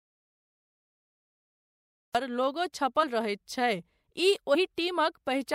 पर logo छपल रहैत छै, ई ओहि टीमक